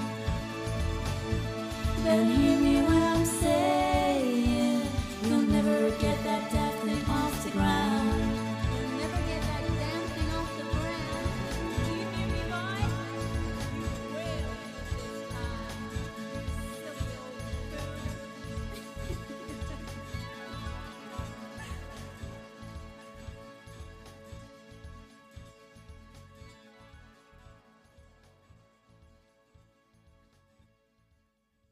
and hear me when I'm saying